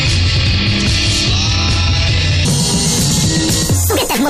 Get that